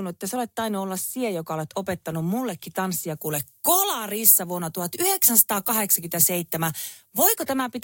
että sä olet tainnut olla sie, joka olet opettanut mullekin tanssia kuule Kolarissa vuonna 1987. Voiko tämä pitää